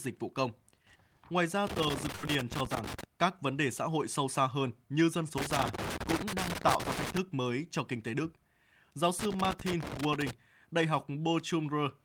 dịch vụ công. Ngoài ra, tờ The Guardian cho rằng các vấn đề xã hội sâu xa hơn như dân số già cũng đang tạo ra thách thức mới cho kinh tế Đức. Giáo sư Martin Warding, Đại học Bochum